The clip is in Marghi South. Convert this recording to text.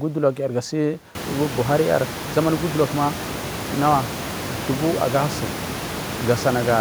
yar buhari yar zamani gu goodluck nawa dubu agasu gasa naga